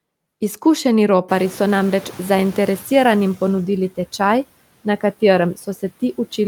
Izkušeni roparji so namreč zainteresiranim ponudili tečaj, na katerem so se ti učili